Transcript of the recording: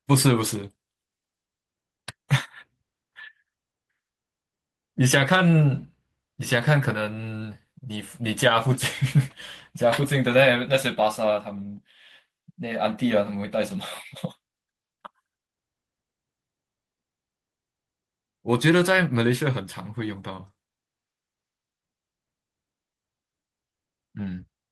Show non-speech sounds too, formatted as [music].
不是不是，你想看，你想看，可能你你家附近 [laughs] 家附近的那些那些巴萨，他们那些安迪啊，他们会带什么？[laughs] 我觉得在马来西亚很常会用到，嗯，